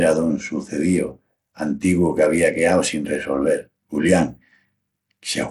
era dun suceíu antígu qu'avía queáu sin ressolvel. Julián se